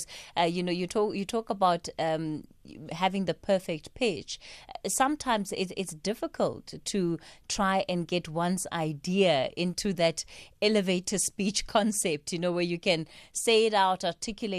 uh, you know you talk you talk about um, having the perfect pitch. Sometimes it, it's difficult to try and get one's idea into that elevator speech concept. You know where you can say it out, articulate